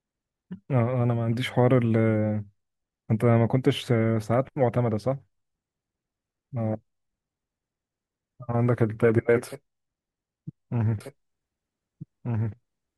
آه، آه، انا ما عنديش حوار ال انت ما كنتش آه، ساعات معتمدة صح؟ آه، عندك التقديرات مهم.